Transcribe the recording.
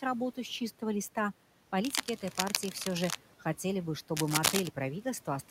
работу с чистым чистого листа, политики этой партии все же хотели бы, чтобы модель правительства